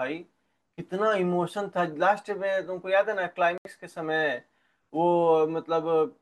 भाई कितना इमोशन था लास्ट में तुमको याद है ना क्लाइमेक्स के समय वो मतलब